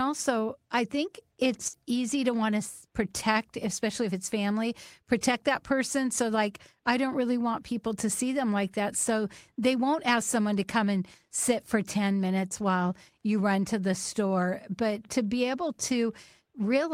also, I think it's easy to want to protect, especially if it's family, protect that person. So, like, I don't really want people to see them like that. So, they won't ask someone to come and sit for 10 minutes while you run to the store. But to be able to realize